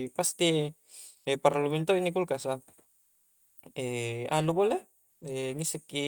pasti parallu mento inni kulkas a anu pole ngissek ki